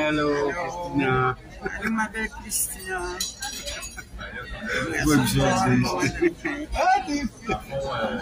Hello, Hello. Christina. Je m'appelle Christina. Bonne journée.